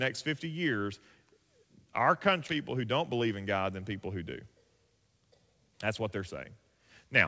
next 50 years, our country people who don't believe in God than people who do. That's what they're saying. Now,